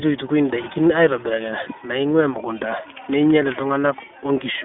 eitukui ndaiki aitobirakin naingua emukunta neinyal iltungana o nkishu